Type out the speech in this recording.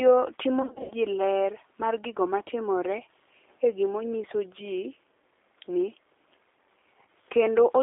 tiyiyo timoneji ler mar gigo matimore e gimonyiso ji ni kendo